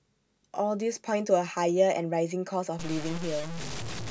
all these point to A higher and rising cost of living here